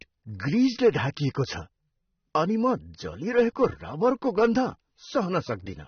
ग्रिजले ढाकिएको छ अनि म जलिरहेको रबरको गन्ध सहन सक्दिनँ।